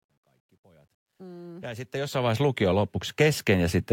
kuten kaikki pojat. Mm. Ja sitten jossain vaiheessa lukio lopuksi kesken ja sitten